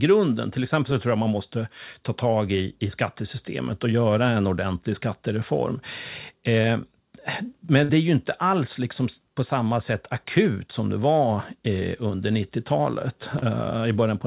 grunden. Till exempel så tror jag man måste ta tag i, i skattesystemet och göra en ordentlig skattereform. Eh, men det är ju inte alls liksom på samma sätt akut som det var eh, under 90-talet, eh, i början på